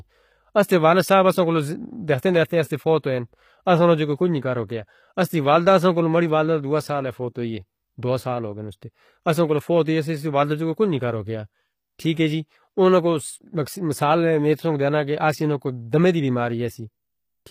اس تے والد صاحب اساں کوں دستے دستے فوت تھی گئے۔ اساں کجھ نئیں کر سگے، اس تے والدہ اساں تے لوں پئی۔ والدہ دو سالے توں فوت اے، دو سال تھی گئے نیں۔ اس تے والدہ کجھ نئیں کر سگے۔ اس تے مثال اے میتھوں دی اے کہ اساں نوں دمے دی بیماری اے۔